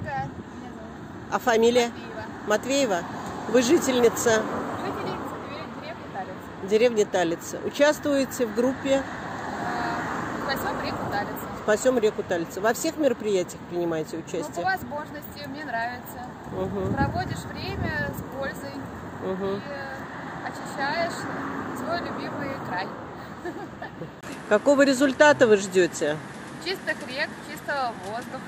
А фамилия? Матвеева. Матвеева? Вы жительница? Жительница деревни Талица. Деревни Талица. Участвуете в группе? Э, спасем реку Талица. Спасем реку Талица. Во всех мероприятиях принимаете ну, участие? Ну, по возможности, мне нравится. Угу. Проводишь время с пользой угу. и э, очищаешь свой любимый край. Какого результата вы ждете? чистых рек, чистого воздуха.